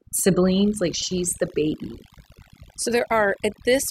siblings, like she's the baby. So there are, at this